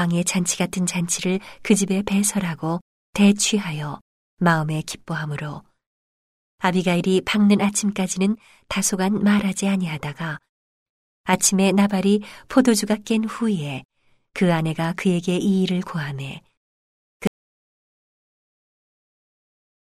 왕의 잔치 같은 잔치를 그 집에 배설하고 대취하여 마음에 기뻐함으로 아비가일이 밝는 아침까지는 다소간 말하지 아니하다가 아침에 나발이 포도주가 깬 후에 그 아내가 그에게 이 일을 고함해 그가